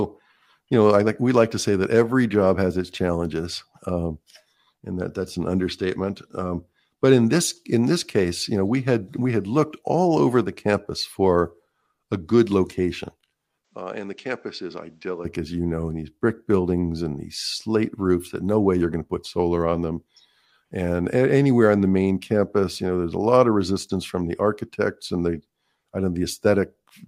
you know, I like we like to say that every job has its challenges. Um, and that that's an understatement. Um, but in this in this case, you know, we had we had looked all over the campus for a good location, uh, and the campus is idyllic, as you know, and these brick buildings and these slate roofs that no way you're going to put solar on them. And a- anywhere on the main campus, you know, there's a lot of resistance from the architects and the I don't know the aesthetic